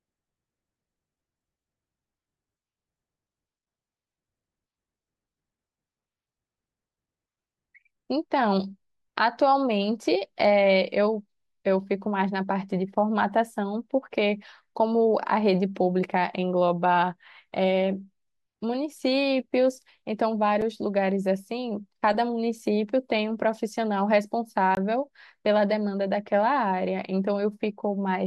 Então, atualmente é, eu, eu fico mais na parte de formatação, porque como a rede pública engloba eh, municípios, então vários lugares assim, cada município tem um profissional responsável pela demanda daquela área. Então eu fico mais